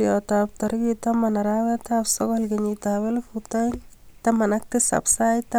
twoliotab tarikit taman arawetab sokol kenyitab elifut aeng taman ak tisab sait